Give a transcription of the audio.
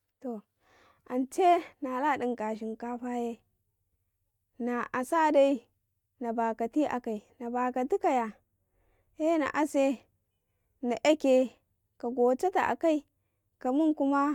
To ance nala dinka shinkafa ye na asade na bakati akai nabaka tukaya he na ase na ''yake ka gau cata akai kamun ma